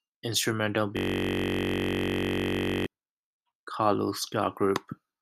instrumental Kirloskar Group.